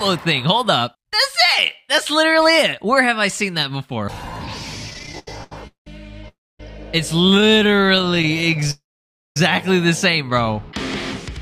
thing. Hold up. That's it. That's literally it. Where have I seen that before? It's literally exactly the same, bro.